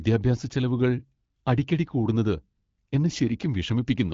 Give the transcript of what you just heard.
വിദ്യാഭ്യാസച്ചെലവുകൾ അടിക്കടി കൂടുന്നത് എന്നെ ശരിക്കും വിഷമിപ്പിക്കുന്നു.